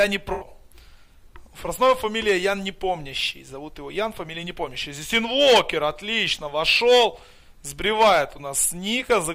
не про. Фразновая фамилия Ян Непомнящий. Зовут его Ян, фамилия Непомнящий. Здесь инвокер, отлично, вошел. Сбривает у нас Ника,